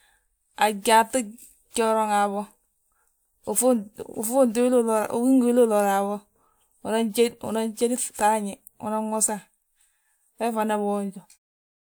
a gyaaŧi gjooraŋ habo. Ufuuŋti, ugí ngi wili ulori habo, unan jéd, unan jédi fŧafñe unan wosa, we fana boonju